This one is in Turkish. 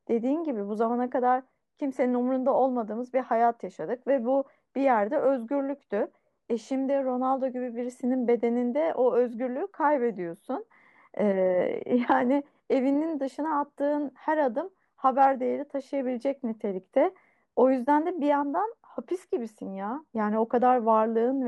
dediğin gibi bu zamana kadar kimsenin umurunda olmadığımız bir hayat yaşadık ve bu bir yerde özgürlüktü. E şimdi Ronaldo gibi birisinin bedeninde o özgürlüğü kaybediyorsun. E, yani evinin dışına attığın her adım haber değeri taşıyabilecek nitelikte. O yüzden de bir yandan hapis gibisin ya. Yani o kadar varlığın